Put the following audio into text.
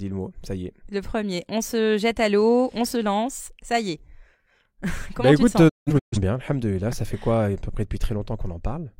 dit le mot, ça y est. Le premier. On se jette à l'eau, on se lance, ça y est. Comment bah tu écoute, te sens euh, non, je me sens bien. Alhamdulillah, ça fait quoi à peu près depuis très longtemps qu'on en parle.